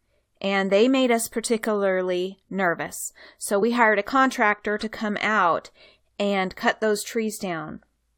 and they made us particularly nervous. So we hired a contractor to come out and cut those trees down.